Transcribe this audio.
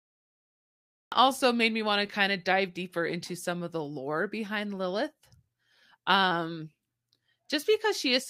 also made me want to kind of dive deeper into some of the lore behind lilith um just because she is